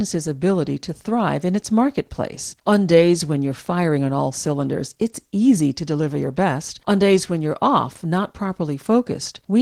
ability to thrive in its marketplace. On days when you're firing on all cylinders, it's easy to deliver your best. On days when you're off, not properly focused, we